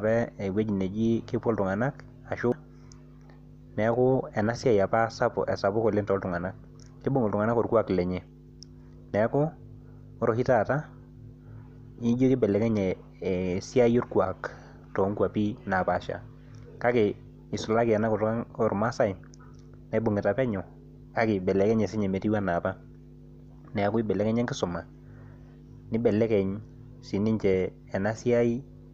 ewueji sapuk nepuo iltunganak liapa. Neeku ore oshi taata naa ibelekenye esiai orkuak eisulaki enkutuk oormasae. Eibelekenya enkisuma tenebo o